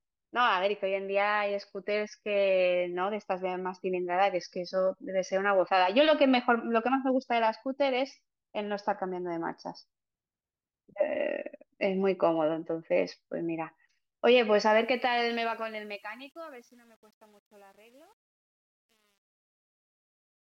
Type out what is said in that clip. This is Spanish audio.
No, a ver, y que hoy en día hay scooters que, ¿no? De estas de más cilindrada, que es que eso debe ser una gozada. Yo lo que mejor, lo que más me gusta de la scooter es el no estar cambiando de marchas. eh, es muy cómodo, entonces, pues mira. Oye, pues a ver qué tal me va con el mecánico, a ver si no me cuesta mucho el arreglo y, y